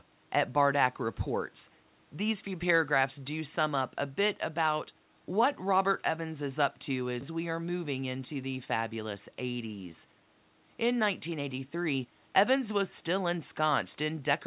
at Bardack Reports, these few paragraphs do sum up a bit about what Robert Evans is up to as we are moving into the fabulous 80s. In 1983, Evans was still ensconced in